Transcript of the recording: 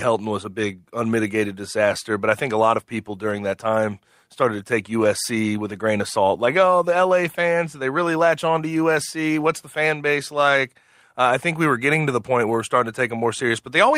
Helton was a big unmitigated disaster, but I think a lot of people during that time started to take USC with a grain of salt. Like, oh, the LA fans, they really latch on to USC? What's the fan base like? Uh, I think we were getting to the point where we're starting to take them more serious, but they always